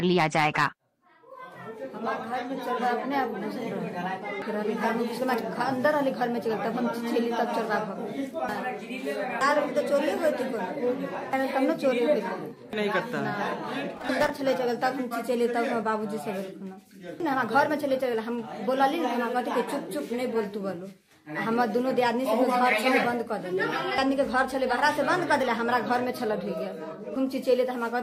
लिया जाएगा अंदर घर में चल चल रहा तो चोरी हुई थी तब तो ना चोरी हुई थी नहीं करता अंदर चले चल तब हम तब बाबूजी से घर में चले चल हम बोला चुप चुप नहीं बोलतू बोलो हम दोनों दियादनी से घर छे अच्छा। बंद कर दिले आदमी के घर छले बाहर से बंद कर दिले हमारा घर में छल ढुक गया घूम चिचेले तो हमारा